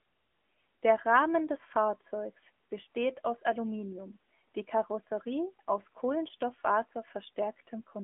Der Rahmen des Fahrzeugs besteht aus Aluminium, die Karosserie aus Kohlenstofffaserverstärktem